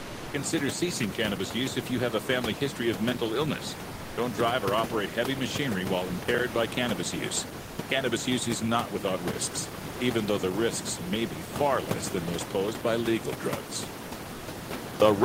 Consider ceasing cannabis use if you have a family history of mental illness. Don't drive or operate heavy machinery while impaired by cannabis use. Cannabis use is not without risks, even though the risks may be far less than those posed by legal drugs. The